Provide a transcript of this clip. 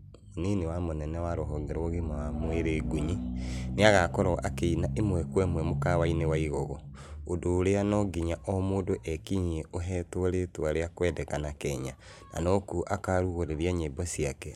mũnini wa mũnene wa rũhonge rwa ũgima wa mwĩrĩ Ngũnyi, nĩagakorwo akĩina ĩmwe kwa ĩmwe mũkawainĩ wa Igogo, ũndũ ũrĩa no nginya o mũndũ ekinyie ũhetwo rĩtwa rĩa kũendekana Kenya na no kuo akarugũrĩria nyĩmbo ciake